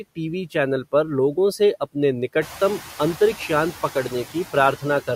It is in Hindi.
टीवी चैनल पर, लोगों से, अपने निकटतम, अन्तरिक्ष यान पकड़्ने की प्रार्थना कर